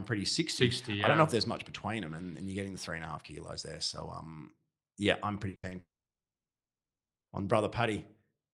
pretty 60, 60 yeah. I don't know if there's much between them, and, and you're getting the three and a half kilos there. So, um, yeah, I'm pretty keen on Brother Paddy,